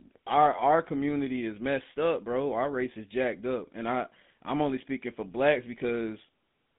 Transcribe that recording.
our our community is messed up, bro. Our race is jacked up. And I I'm only speaking for blacks because